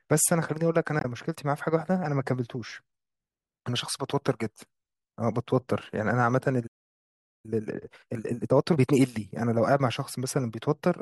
بس انا خليني اقول لك انا مشكلتي معاه في حاجه واحده انا ما كملتوش انا شخص بتوتر جدا اه بتوتر يعني انا عامه ال... ال... ال... ال- التوتر بيتنقل لي انا لو قاعد مع شخص مثلا بيتوتر